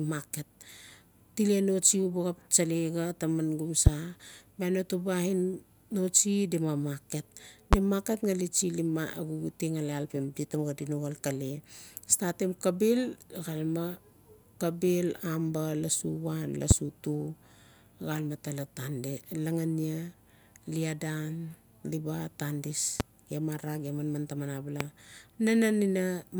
market. tile noastsi uba xap tsalai xaa taa man gomsa bia no tuba ain noasti di mamaket di narket gali tsili xuxute gali aalpim di taman xadi no xalkale. Statim kabil xalme amba lossu one lossu two xalme tala tandis langania linda libba tandis gem arara gem manman taman abala nanan ina